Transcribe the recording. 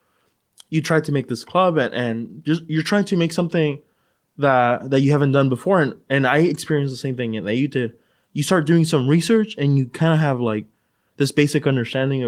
you tried to make this club and, and just you're trying to make something that that you haven't done before and and I experienced the same thing that you did. You start doing some research and you kind of have like this basic understanding